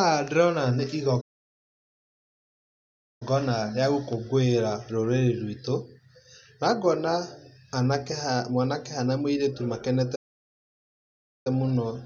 ndĩrona nĩ igingona rĩa gũkũngũĩra rũrĩri ruitũ. Na ngona anake haha, mwanake haha na mũirĩtu makenete mũno